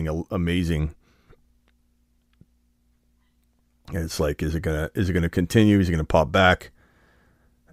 amazing. And it's like, is it gonna is it gonna continue? Is it gonna pop back?